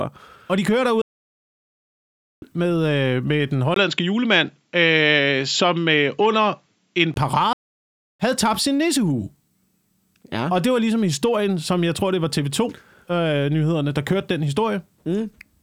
Og de kører derud med, øh, med den hollandske julemand, øh, som øh, under en parade havde tabt sin nissehue. Ja. Og det var ligesom historien, som jeg tror, det var TV2-nyhederne, øh, der kørte den historie. Mm.